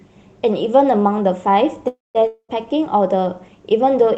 and even among the five there is pecking order even though it